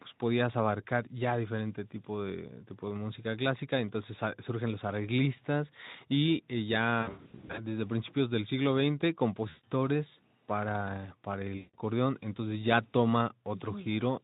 pues podías abarcar ya diferente tipo de tipo de música clásica entonces surgen los arreglistas y eh, ya mm, desde principios del siglo XX compositores para, para el acordeón, entonces ya toma otro giro